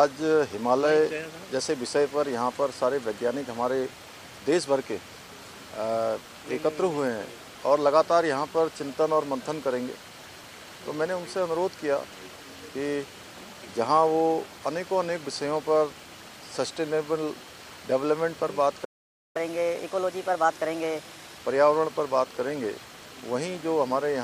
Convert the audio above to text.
आज हिमालय जैसे विषय पर यहाँ पर सारे वैज्ञानिक हमारे देश भर के एकत्र हुए हैं और लगातार यहाँ पर चिंतन और मंथन करेंगे तो मैंने उनसे अनुरोध किया कि जहाँ वो अनेकों अनेक विषयों पर सस्टेनेबल डेवलपमेंट पर बात करेंगे इकोलॉजी पर बात करेंगे पर्यावरण पर बात करेंगे वहीं जो हमारे